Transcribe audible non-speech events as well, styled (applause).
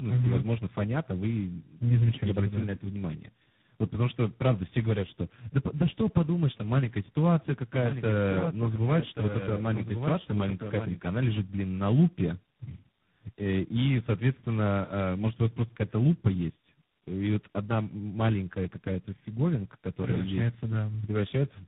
угу. и, возможно, фонят, а вы не, замечаете, не обратили да. на это внимание. Вот потому что, правда, все говорят, что да, да что подумаешь, там маленькая ситуация какая-то, но забывают, что вот эта маленькая ситуация, маленькая капелька, она лежит, блин, на лупе, (laughs) э, и, соответственно, э, может, у вас просто какая-то лупа есть, и вот одна маленькая какая-то фиговинка, которая превращается, есть, да. превращается в